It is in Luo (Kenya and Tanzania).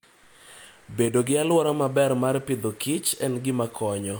Bedo gi alwora maber mar pidhokich en gima konyo.